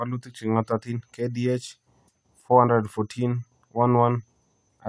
walutik che ng'atootin: KDH414-11 ,